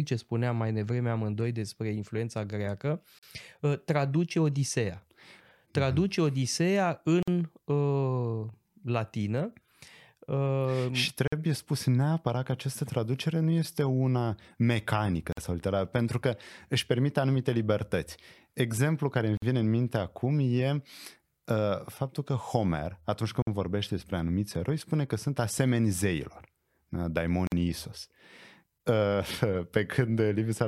ce spuneam mai devreme amândoi despre influența greacă, traduce Odiseea. Traduce Odiseea în uh, latină, Uh, și trebuie spus neapărat că această traducere nu este una mecanică sau literară, pentru că își permite anumite libertăți. Exemplu care îmi vine în minte acum e uh, faptul că Homer, atunci când vorbește despre anumiți eroi, spune că sunt asemeni zeilor, uh, da, daimonii Isos. Uh, pe când Livius